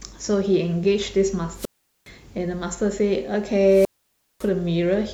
so he engaged this master and the master say okay a mirror